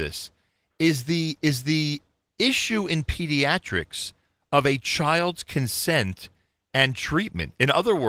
this, is the is the issue in pediatrics of a child's consent and treatment. In other